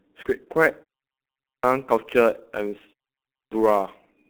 Sunquick Penang Culture and Subaru